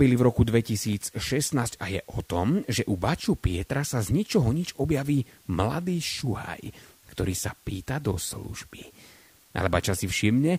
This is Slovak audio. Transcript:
v roku 2016 a je o tom, že u Baču Pietra sa z ničoho nič objaví mladý šuhaj ktorý sa pýta do služby. Alebo čas si všimne,